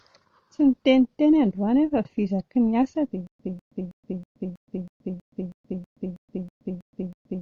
Tsy niteniteny androany aho fa vizaky ny asa dia,